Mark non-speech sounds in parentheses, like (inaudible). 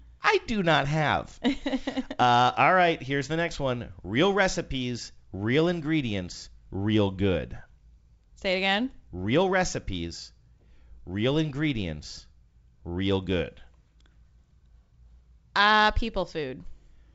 I do not have. (laughs) uh, all right, here's the next one real recipes, real ingredients, real good. Say it again. Real recipes, real ingredients, real good. Uh, people food.